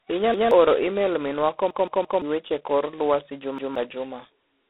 Inyalo oro imel Minwa komako gi weche kor luasi juma ka juma.